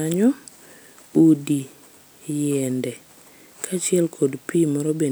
kanyo, udi ,yiende kachiel kod pii moro bende